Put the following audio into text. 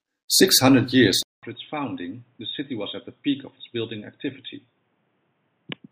Six hundred years after its founding, the city was at the peak of its building activity.